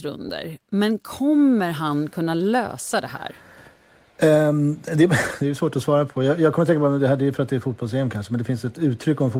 Men kommer han kunna lösa det här? Um, det, det, är svårt att svara på. Jag, jag kommer att tänka på det här, det är för att det är fotbolls kanske, men det finns ett uttryck om